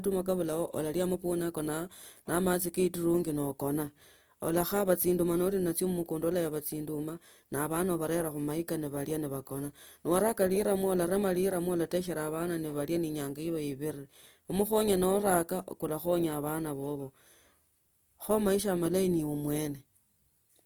amatuma kabulao olalia amapwoni yao nende machi ka eturungi nookana olakhaba chinduma cha mmukunda olayaba chinduma na abana ubarela khumaika nebalia nabakona. Nowaraka liramwa nonema liramwa dateshela bana nebalia neinyanga iba ibire, mukhonye nooraka kulakhonya abana bobo kho maisha malayi ni ibe mwene.